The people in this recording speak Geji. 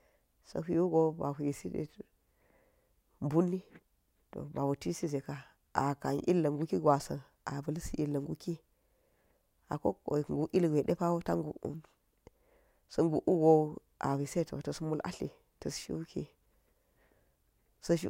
sa̱ hwi wugo ba hwi de buni ba wuti si ze ka akan illa̱ nguki gwansan, a sa̱l si illa ngu ki, a kokko ngu’u, sa nguk u go a wulse to tas mul a talt ta̱s shuki sa̱ shuk